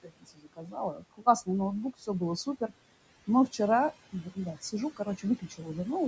пятницу заказала. Классный ноутбук, все было супер. Но вчера, блядь, сижу, короче, выключила уже ноут,